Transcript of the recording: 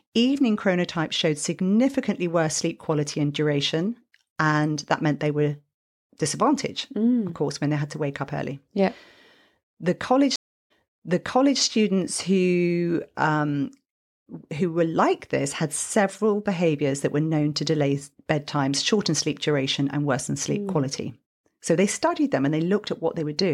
Evening chronotypes showed significantly worse sleep quality and duration, and that meant they were disadvantaged, mm. of course, when they had to wake up early. Yeah. The college students who um, who were like this had several behaviors that were known to delay bedtimes, shorten sleep duration, and worsen sleep mm. quality. So they studied them and they looked at what they were